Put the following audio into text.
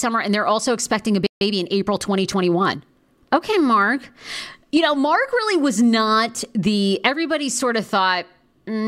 summer, and they're also expecting a baby in April 2021. Okay, Mark. You know, Mark really was not the. Everybody sort of thought.